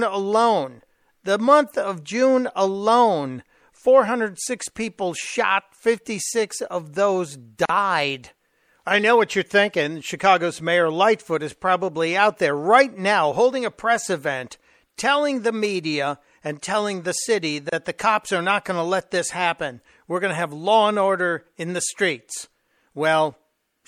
alone, the month of June alone, 406 people shot, 56 of those died. I know what you're thinking. Chicago's Mayor Lightfoot is probably out there right now holding a press event telling the media and telling the city that the cops are not going to let this happen. We're going to have law and order in the streets. Well,